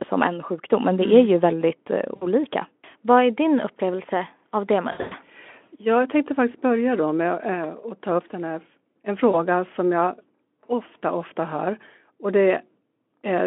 som en sjukdom, men det mm. är ju väldigt uh, olika. Vad är din upplevelse av det Maria? Ja, Jag tänkte faktiskt börja då med uh, att ta upp den här, en fråga som jag ofta, ofta hör. Och det är,